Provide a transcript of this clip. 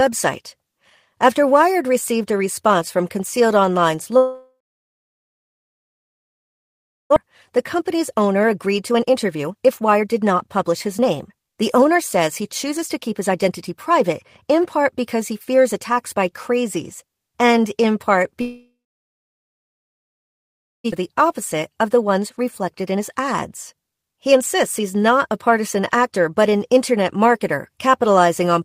website. After Wired received a response from Concealed Online's the company's owner agreed to an interview if Wired did not publish his name. The owner says he chooses to keep his identity private, in part because he fears attacks by crazies, and in part because the opposite of the ones reflected in his ads. He insists he's not a partisan actor, but an internet marketer capitalizing on